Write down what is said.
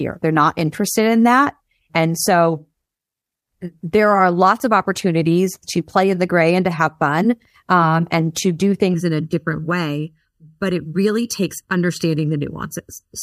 here. They're not interested in that. And so uh, there are lots of opportunities to play in the gray and to have fun um, and to do things in a different way. But it really takes understanding the nuances.